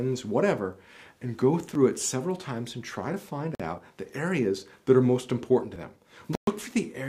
pens, whatever, and go through it several times and try to find out the areas that are most important to them. Look for the